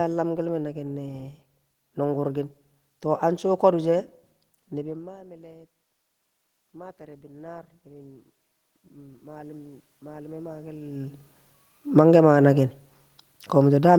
yang lamkel me nakin nungurkin to ang shu kodu she nibi maa mile maa tere binnar min ma- ma- malume, malume manke maa nakin mi sho dangke